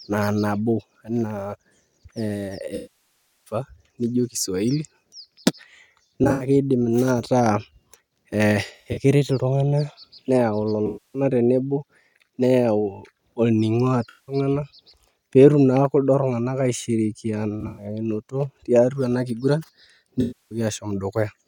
naa nabo enaa ee e nijio Kiswahili naa kiidim naa ataa ekeret iltung'anak neyaau lelo tenebo neyau olning'o atua iltung'abak pee etum naa kuldo tung'anak aishirikianikinoto tiatua ena kiguran aashom dukuya.